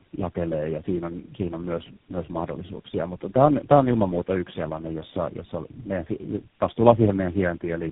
jakelee ja siinä on, siinä on myös, myös mahdollisuuksia. Mutta tämä on, tämä on ilman muuta yksi sellainen, jossa, jossa meidän, taas tullaan siihen meidän sijainti- ja